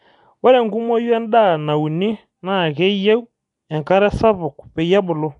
ore enkumoi endaa nauni naa keyieu enkare sapuk peyie ebulu